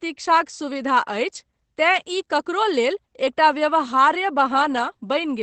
प्रतीक्षाक सुविधा अछि, तेँ ई ककरो लेल, एकटा व्यवहार्य बहाना बनि